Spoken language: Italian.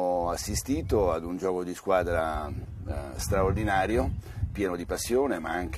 assistito ad un gioco di squadra eh, straordinario pieno di passione ma anche